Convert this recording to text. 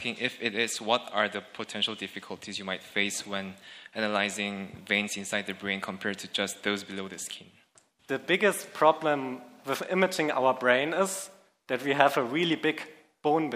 asking if it is, what are the potential difficulties you might face when analyzing veins inside the brain compared to just those below the skin? The biggest problem with imaging our brain is that we have a really big bone